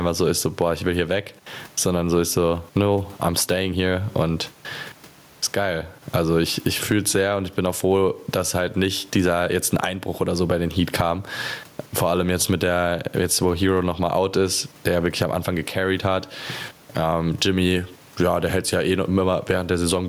einfach so ist, so, boah, ich will hier weg, sondern so ist so, no, I'm staying here und ist geil. Also ich, ich fühle es sehr und ich bin auch froh, dass halt nicht dieser jetzt ein Einbruch oder so bei den Heat kam. Vor allem jetzt mit der, jetzt wo Hero nochmal out ist, der wirklich am Anfang gecarried hat. Ähm, Jimmy ja, der hält sich ja eh noch immer während der Saison ein